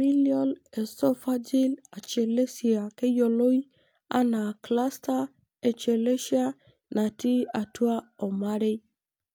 Familial esophageal achalasia keyioloi ana cluster e achalasia natii atua omarei.